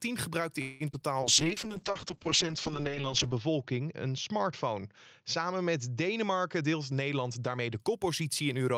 gebruikte in totaal 87% van de Nederlandse bevolking een smartphone. Samen met Denemarken deelt Nederland daarmee de koppositie in